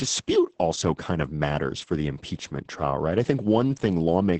dispute also kind of matters for the impeachment trial, right? I think one thing lawmakers